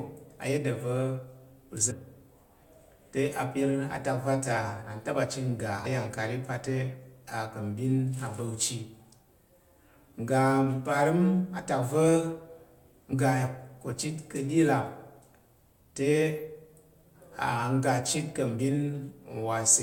ayada va̱ oza̱ Te apir atak va ta n taba chit n ga. Ayankari pa̱ te ka̱ mbin abauchi. Ngga maparam, atak va̱ ga ko chit ka̱’ ɗi lam te, a’ n ga chit ka̱’ mbin nwase